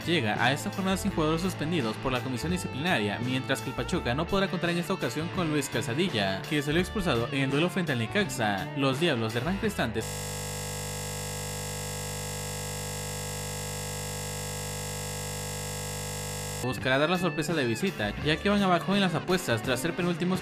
llega a esta jornada sin jugadores suspendidos por la comisión disciplinaria, mientras que el Pachuca no podrá contar en esta ocasión con Luis Calzadilla, que salió expulsado en el duelo frente al Necaxa. Los Diablos de Hernán Cristante buscará dar la sorpresa de visita, ya que van abajo en las apuestas tras ser penúltimos